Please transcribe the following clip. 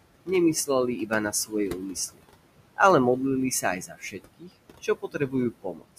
nemysleli iba na svoje úmysly, ale modlili sa aj za všetkých, čo potrebujú pomoc.